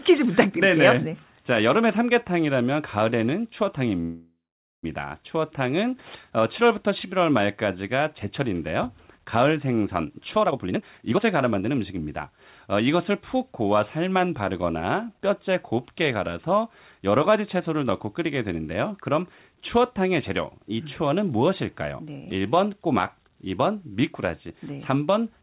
비키즈 부탁드릴게요. 네네. 네. 네. 자, 여름에 삼계탕이라면 가을에는 추어탕입니다. 추어탕은 7월부터 어, 11월 말까지가 제철인데요. 가을 생선, 추어라고 불리는 이것을 갈아 만드는 음식입니다. 어, 이것을 푹 고와 살만 바르거나 뼈째 곱게 갈아서 여러 가지 채소를 넣고 끓이게 되는데요. 그럼 추어탕의 재료, 이 추어는 무엇일까요? 네. 1번 꼬막, 2번 미꾸라지, 네. 3번